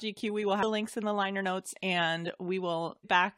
GQ. We will have the links in the liner notes, and we will back